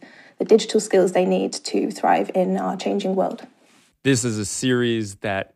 the digital skills they need to thrive in our changing world. This is a series that